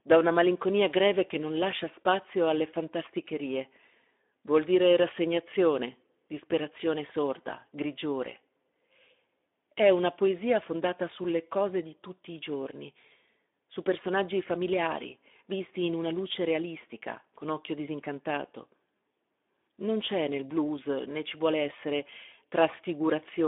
da una malinconia greve che non lascia spazio alle fantasticherie. Vuol dire rassegnazione, disperazione sorda, grigiore. È una poesia fondata sulle cose di tutti i giorni, su personaggi familiari, visti in una luce realistica, con occhio disincantato. Non c'è nel blues, né ci vuole essere, trasfigurazione